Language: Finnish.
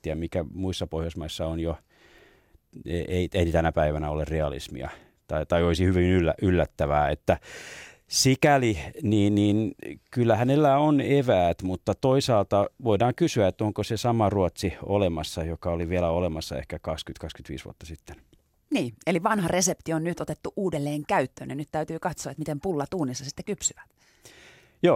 mikä muissa Pohjoismaissa on jo, e, ei, ei tänä päivänä ole realismia. Tai, tai olisi hyvin yllä, yllättävää, että sikäli, niin, niin kyllä hänellä on eväät, mutta toisaalta voidaan kysyä, että onko se sama Ruotsi olemassa, joka oli vielä olemassa ehkä 20-25 vuotta sitten. Niin, eli vanha resepti on nyt otettu uudelleen käyttöön ja nyt täytyy katsoa, että miten pulla tuunissa sitten kypsyvät. Joo,